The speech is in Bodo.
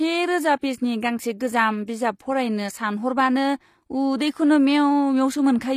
सेरोजा पेजनि गांसे गोजाम बिजाब फरायनो सानह'रबानो उदैखौनो मेव मेवसो मोनखायो